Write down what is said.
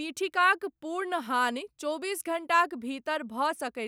पीठिकाक पूर्ण हानि चौबीस घण्टाक भीतर भऽ सकैत